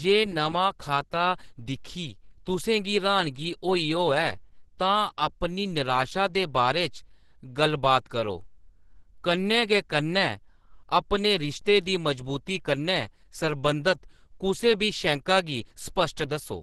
जे नमां खाता दिक्खी तुसें गी र्‌हानगी होई होऐ, तां अपनी नराशा दे बारे च गल्ल-बात करो, कन्नै गै कन्नै अपने रिश्ते दी मज़बूती कन्नै सरबंधत कुसै बी शैंका गी स्पश्ट दस्सो।